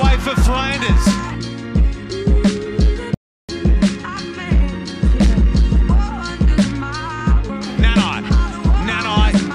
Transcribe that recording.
away for Flanders. Nanai. Nanai